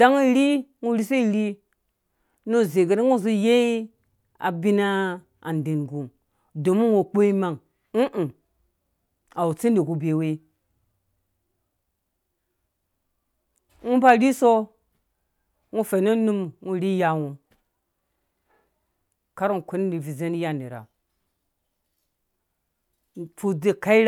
idang rri ngɔ risɔrri nu zĩ gɛ ngɔ zĩ uyei abin adengu domin ngɔ kpo imang, õ õ awu tsindi ku bewe ngɔ ba risɔ ngɔ fɛmu num ngɔ rri iya ngɔ zingɔ ni iyo nera fudzekau